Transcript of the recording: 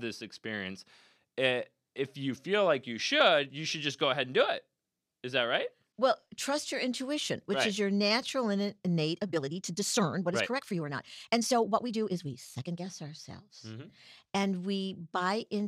this experience," it, eh, if you feel like you should, you should just go ahead and do it. Is that right? Well, trust your intuition, which right. is your natural and innate ability to discern what is right. correct for you or not. And so, what we do is we second guess ourselves mm-hmm. and we buy into